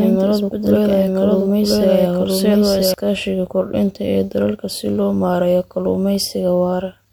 isbeddelka cimiladu ku leedahay kalluumaysiga ayaa horseed u ah iskaashiga kordhinta ee dalalka si loo maareeyo kalluumeysiga waara.